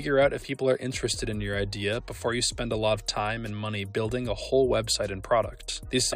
figure out if people are interested in your idea before you spend a lot of time and money building a whole website and product. These